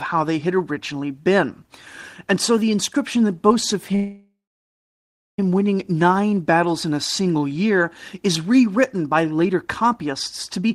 how they had originally been. And so the inscription that boasts of him winning nine battles in a single year is rewritten by later copyists to be